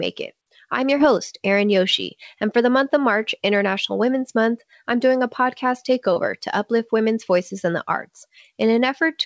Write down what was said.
make it. I'm your host, Erin Yoshi, and for the month of March, International Women's Month, I'm doing a podcast takeover to uplift women's voices in the arts. In an effort to